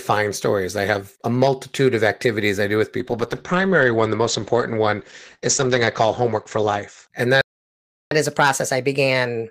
find stories. I have a multitude of activities I do with people, but the primary one, the most important one, is something I call homework for life. And that is a process I began